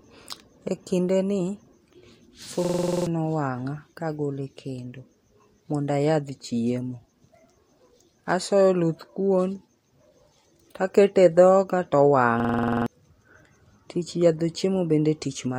E kinde ni, sufria nowang'a ka agolo e kendo, mondo ayadh chiemo. Asoyo oluth kuon, takete e dhoga, towang'a. Tich yadho chiemo bende tich ma